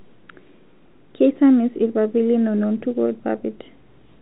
Keisamis lpapit linono ntuko lpapit